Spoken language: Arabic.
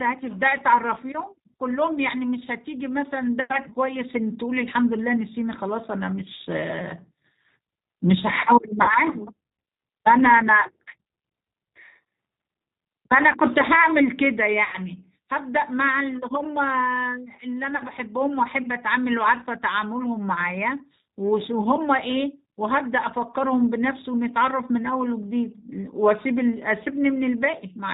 هتبدأ تعرفيهم كلهم يعني مش هتيجي مثلا ده كويس ان تقولي الحمد لله نسيني خلاص انا مش آه، مش هحاول معاه انا انا ما انا كنت هعمل كده يعني هبدأ مع اللي هم اللي انا بحبهم واحب اتعامل وعارفة تعاملهم معايا وشو هم ايه وهبدأ افكرهم بنفسي ونتعرف من اول وجديد واسيب ال- اسيبني من الباقي